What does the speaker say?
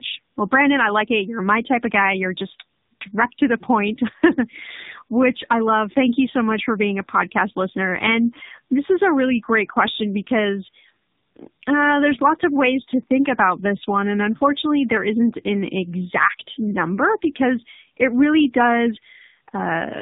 much. Well, Brandon, I like it. You're my type of guy. You're just direct to the point, which I love. Thank you so much for being a podcast listener. And this is a really great question because uh, there's lots of ways to think about this one, and unfortunately, there isn't an exact number because it really does uh,